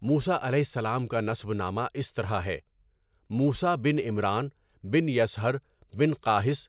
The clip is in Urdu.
موسیٰ علیہ السلام کا نسب نامہ اس طرح ہے: موسیٰ بن عمران بن یَصھَر بن قاہِث